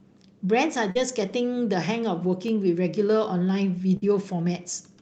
brands are just getting the hang of working with regular online video formats